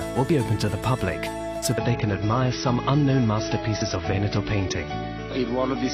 will be open to the public, so that they can admire some unknown masterpieces of Veneto painting. Il ruolo di